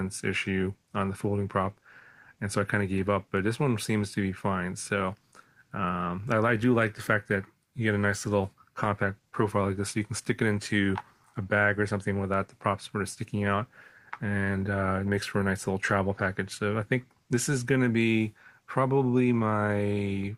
issue on the folding prop and so I kind of gave up. But this one seems to be fine. So um, I, I, do like the fact that you get a nice little compact profile like this. So you can stick it into a bag or something without the props sort of sticking out, and uh, it makes for a nice little travel package. So I think this is going to be probably my